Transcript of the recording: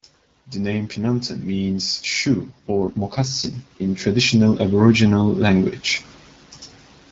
The name Pinantan means shoe or moccasin in traditional Aboriginal language.